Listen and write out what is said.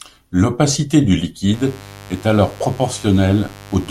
L'opacité du liquide est alors proportionnelle au degré